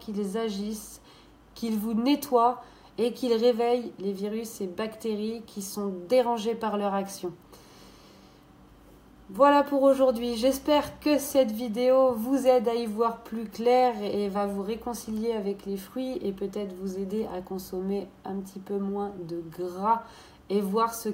qu'ils agissent, qu'ils vous nettoient et qu'ils réveillent les virus et bactéries qui sont dérangés par leur action. Voilà pour aujourd'hui. J'espère que cette vidéo vous aide à y voir plus clair et va vous réconcilier avec les fruits et peut-être vous aider à consommer un petit peu moins de gras et voir ce